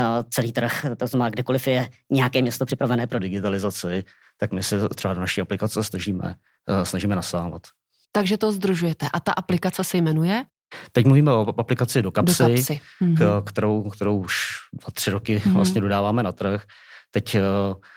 celý trh. To znamená, kdekoliv je nějaké město připravené pro digitalizaci, tak my se třeba do naší aplikace snažíme, snažíme nasávat takže to združujete. A ta aplikace se jmenuje? Teď mluvíme o aplikaci do kapsy, do kapsy. Mm-hmm. Kterou, kterou už dva, tři roky mm-hmm. vlastně dodáváme na trh. Teď uh,